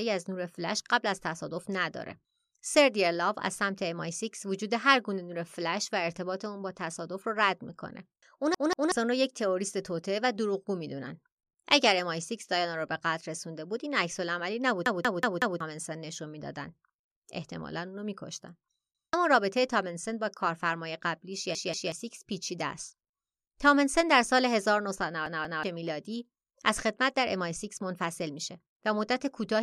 ای از نور فلش قبل از تصادف نداره سر دیر لاو از سمت MI6 وجود هر گونه نور فلش و ارتباط اون با تصادف رو رد میکنه. اونا تامنسون رو یک تئوریست توته و دروغگو میدونن. اگر MI6 دایانا رو به قتل رسونده بود این عکس عملی نبود که در مقابل تامنسون نشون میدادن. احتمالا اونو میکشتن. اما رابطه تامنسن با کارفرمای قبلیش یعنی MI6 پیچیده است. تامنسن در سال 1996 میلادی از خدمت در MI6 منفصل میشه و مدت کوتاهی